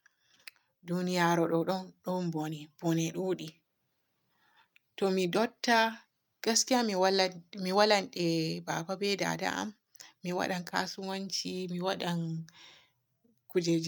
Duniyaru ɗo ɗon-ɗon bone, bone duudi. To mi dutta gaskiya mi waalan mi waala e dada be baba am, mi waadan kasuwanci, mi waadan kujeji